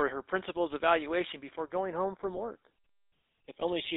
her principal's evaluation before going home from work. If only she